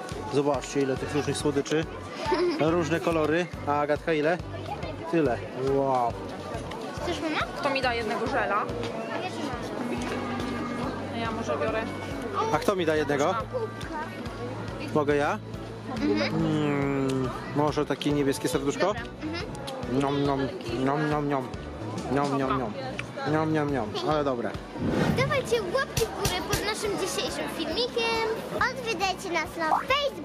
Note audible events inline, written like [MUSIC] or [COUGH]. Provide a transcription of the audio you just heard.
Zobaczcie, ile tych różnych słodyczy. [LAUGHS] Różne kolory. A Agatka ile? Tyle. Wow. Chcesz, mama? Kto mi da jednego żela? No ja może biorę. A kto mi da jednego? Mogę ja? Mhm. Mm, może takie niebieskie serduszko? Mhm. Nom, nom, nom, nom, nom. Nom, nom, nom. Nom, nom, nom. Ale dobre. Dawajcie łapki w górę pod naszym dzisiejszym filmikiem. Odwiedzajcie nas na